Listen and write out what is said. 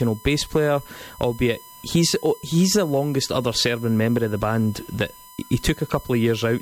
bass player, albeit he's oh, he's the longest other serving member of the band that he took a couple of years out